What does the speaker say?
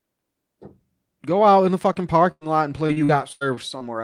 Go out in the fucking parking lot and play You Got Served somewhere